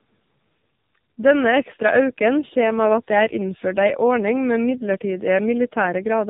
Denne ekstra auken kjem av at det er innførd ei ordning med midlertidige militære